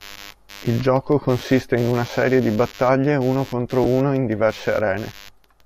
Il gioco consiste in una serie di battaglie uno contro uno in diverse arene.